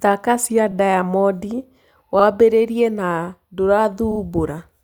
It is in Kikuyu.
Thaka cĩa diamond wambiriirie na ndurathumbora